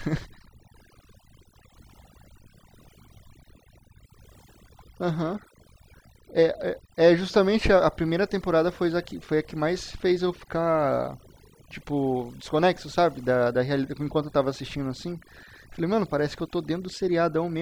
Aham. É, é, é justamente a, a primeira temporada foi a que, foi a que mais fez eu ficar, tipo, desconexo, sabe? Da, da realidade. Enquanto eu tava assistindo assim. Falei, mano, parece que eu tô dentro do seriadão mesmo,